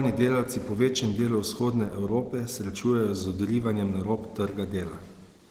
delavci po večjem delu vzhodne evrope srečujejo z odrivanjem na rob trga dela.